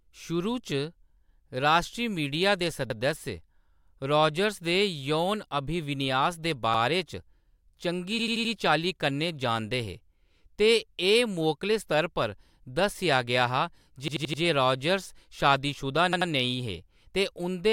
शुरू च, राश्ट्री मीडिया दे सदस्य रॉजर्स दे यौन अभिविन्यास दे बारे च चंगी चाल्ली कन्नै जानदे हे, ते एह्‌‌ मोकले स्तर पर दस्सेआ गेआ हा जे रॉजर्स शादीशुदा नेईं हे ते उंʼदे